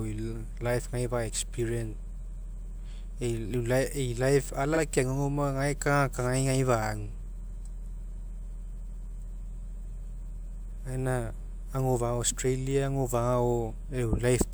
laife gae fa experience ei lai ei life gaina ala keaguagu oma aga ei kagakagai gae fagu gaina agofa'a australia agofa'a ao eu life